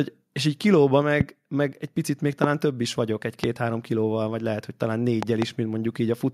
hogy, és így kilóba meg, meg egy picit még talán több is vagyok, egy két-három kilóval, vagy lehet, hogy talán négyel is, mint mondjuk így a